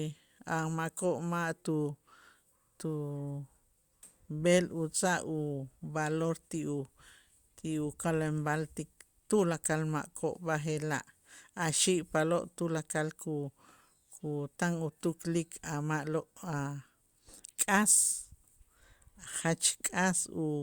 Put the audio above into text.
a' makoo' ma' tu- tu b'el utz'aj uvalor ti u ti ukelenb'al ti tulakal makoo' b'aje'laj, ajxi'paaloo' tulakal ku- kutan utuklik a' ma'lo' a' k'as jach k'as